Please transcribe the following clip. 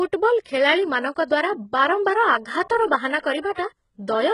football ଖେଳାଳିମାନଙ୍କ ଦ୍ୱାରା ବାରମ୍ବାର ଆଘାତର ବାହାନା କରିବାଟା